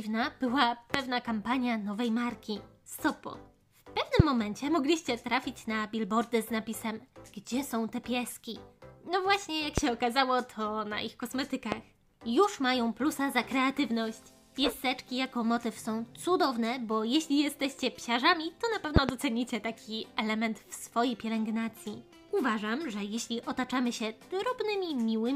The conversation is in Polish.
dziwna była pewna kampania nowej marki Sopo. W pewnym momencie mogliście trafić na billboardy z napisem Gdzie są te pieski? No właśnie, jak się okazało, to na ich kosmetykach. Już mają plusa za kreatywność. Pieseczki jako motyw są cudowne, bo jeśli jesteście psiarzami, to na pewno docenicie taki element w swojej pielęgnacji. Uważam, że jeśli otaczamy się drobnymi, miłymi